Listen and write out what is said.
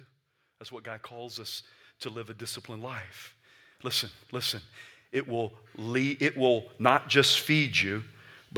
That's what God calls us to live a disciplined life. Listen, listen. It will lead, it will not just feed you,